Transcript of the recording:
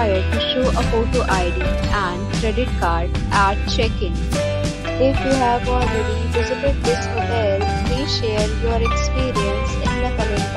to show a photo ID and credit card at check-in. If you have already visited this experience in the comment